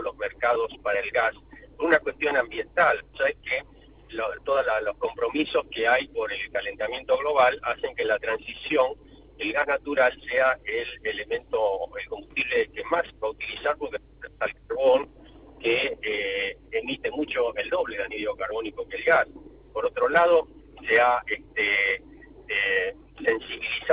los mercados para el gas por una cuestión ambiental. O Sabes que todos los compromisos que hay por el calentamiento global hacen que la transición el gas natural sea el elemento, el combustible que más va a utilizar porque está el carbón, que eh, emite mucho el doble de anidro carbónico que el gas. Por otro lado, se ha este, eh, sensibilizado